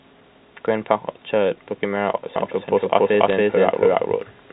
Grand Park Orchard Bukit Merah Central Post Office and Perak Road